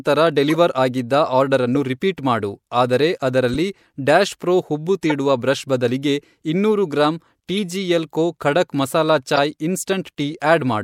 ನಂತರ ಡೆಲಿವರ್ ಆಗಿದ್ದ ಆರ್ಡರನ್ನು ರಿಪೀಟ್ ಮಾಡು ಆದರೆ ಅದರಲ್ಲಿ ಡ್ಯಾಷ್ ಪ್ರೊ ಹುಬ್ಬು ತೀಡುವ ಬ್ರಷ್ ಬದಲಿಗೆ ಇನ್ನೂರು gram T G L co Khadak masala chai instant tea add ಮಾಡು.